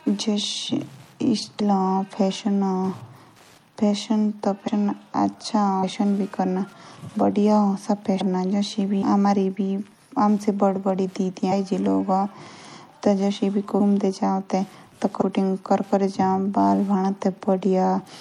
जेएस एबी फ़ैशन ए। त सा फैशन अच्छा ए भुता ही। फैशन क्रना अच्छा ए। जो हमारे से बड़े दिदिया भाई जी ते से बी घुमदे जाओ ते। तो से ही जाओ ते। तभी फ़ैशन